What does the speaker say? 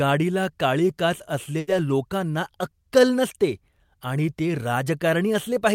गाडीला काळी काच असलेल्या लोकांना अक्कल नसते आणि ते राजकारणी असले